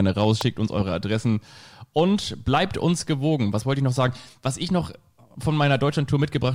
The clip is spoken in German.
gerne raus, schickt uns eure Adressen und bleibt uns gewogen. Was wollte ich noch sagen? Was ich noch von meiner Deutschlandtour mitgebracht